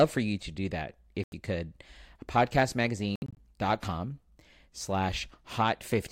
for you to do that if you could, podcastmagazine.com slash hot 50.